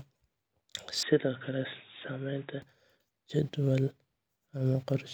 Sidoo kale, samaynta jadwal ama qorshe